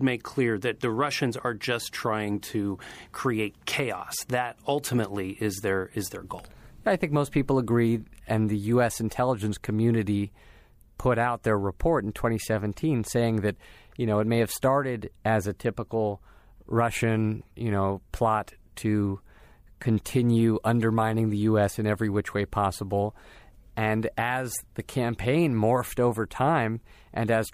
make clear that the Russians are just trying to create chaos. That ultimately is their is their goal. I think most people agree, and the U.S. intelligence community put out their report in 2017 saying that, you know, it may have started as a typical Russian, you know, plot to continue undermining the U.S. in every which way possible. And as the campaign morphed over time, and as